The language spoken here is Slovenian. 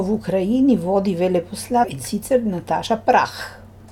v Ukrajini vodi veleposlanica, in sicer Nataša Prah.